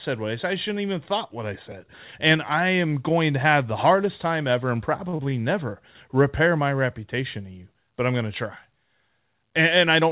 said what I said. I shouldn't even thought what I said. And I am going to have the hardest time ever and probably never repair my reputation to you, but I'm going to try. And, and I don't